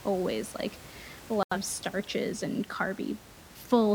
always like a lot of starches and carby full